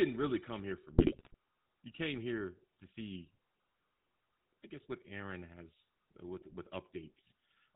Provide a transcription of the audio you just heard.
didn't really come here for me. You came here to see, I guess, what Erin has uh, with with updates